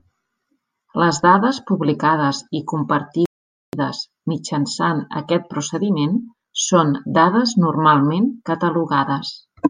Les dades publicades i compartides mitjançant aquest procediment són dades normalment catalogades.